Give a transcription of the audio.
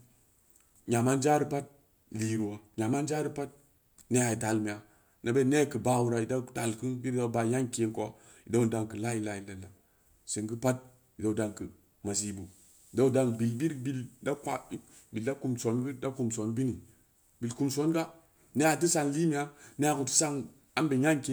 nyama n zareu pad, liroa, nyama n zareu pad neat al beya, neu ben nee keu ba’ ppr aida taal keu bid idau ba nyan ke’n ko, beu rau dan keu la illa, sang geu pad beurau dan keu masibu, beaurau dan keu bid bil da kpa’ ɓil la kuni soon geu da kum soon ɓini, bilk um soon ga, nea deeu saan liin beya nea ko deu saan ambe nya’n